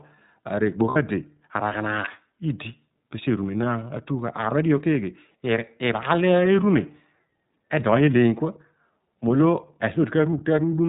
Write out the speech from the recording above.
anegbogh ade nara aghanagh idi pesi odi na tugh gha. Aar obho adighi õ keeghe. aribhaal erune edioy eleiny kua. molo ezolo lo odi ka rugh tesi